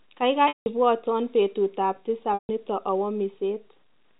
Kaikai ibwatwa betutap tisap nito awo miset.